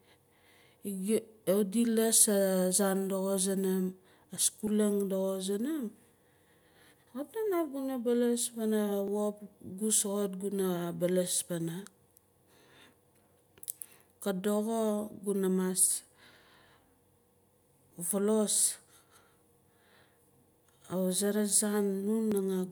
kawit di liis azaan doxo sunum skuling doxo sunum kawit gu naaf guna baalas wop gu soxot guna baalas pana. Ka doxo